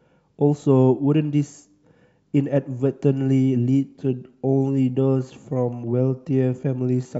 also wouldn't this inadvertently lead to only those from wealthier families